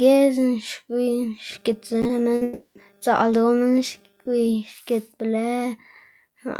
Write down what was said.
degiedzná xwiyná xgitzë minn, sdzaꞌl ldoꞌ minn xwiy xgit be lë